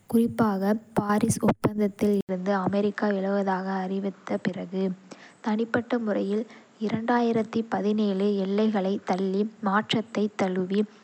குறிப்பாக பாரிஸ் ஒப்பந்தத்தில் இருந்து அமெரிக்கா விலகுவதாக அறிவித்த பிறகு. தனிப்பட்ட முறையில், எல்லைகளைத் தள்ளி, மாற்றத்தைத் தழுவி,